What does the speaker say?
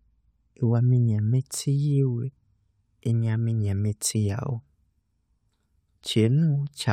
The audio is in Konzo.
ewaminya emitse yiwe inaminya emitse yaghu kinu